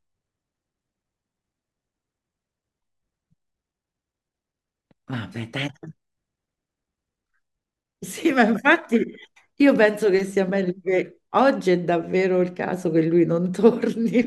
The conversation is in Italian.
Vabbè, dai. Sì, ma infatti io penso che sia meglio che oggi è davvero il caso che lui non torni